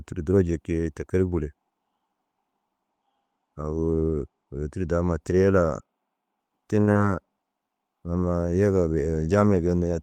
wôtiruu duro jikii teker goru. Aguu wôtiruu daa ma tirela tînaa ammaa yega jamiya geendiga